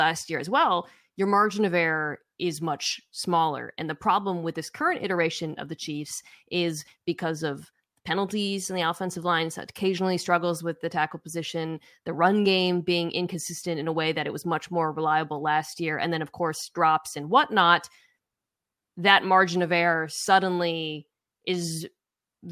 last year as well, your margin of error is much smaller. And the problem with this current iteration of the Chiefs is because of penalties in the offensive line, so occasionally struggles with the tackle position, the run game being inconsistent in a way that it was much more reliable last year, and then, of course, drops and whatnot. That margin of error suddenly is